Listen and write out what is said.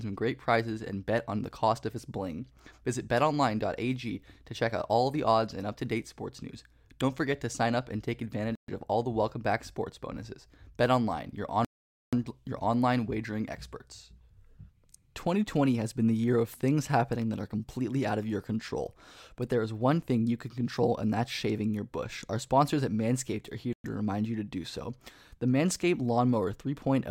some great prizes and bet on the cost of his bling. Visit betonline.ag to check out all the odds and up to date sports news. Don't forget to sign up and take advantage of all the welcome back sports bonuses. Bet online, your on your online wagering experts. 2020 has been the year of things happening that are completely out of your control. But there is one thing you can control, and that's shaving your bush. Our sponsors at Manscaped are here to remind you to do so. The Manscaped Lawnmower 3.0